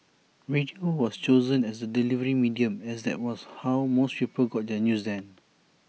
radio was chosen as the delivery medium as that was how most people got their news then